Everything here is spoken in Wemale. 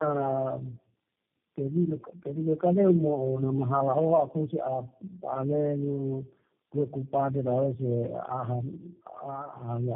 pedibekadeu mo'o nama halaho kuse alelu duweku pade lawesi aha ahayaeda